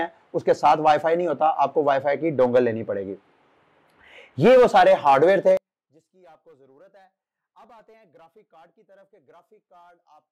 हैं उसके साथ वाईफाई नहीं होता आपको वाईफाई की डोंगल लेनी पड़ेगी ये वो सारे हार्डवेयर थे जिसकी आपको ज़रूरत है अब आते हैं ग्राफिक कार्ड की तरफ के ग्राफिक कार्ड आपको